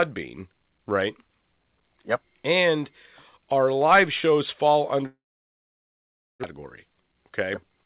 Podbean, right? Yep. And our live shows fall under category. Okay.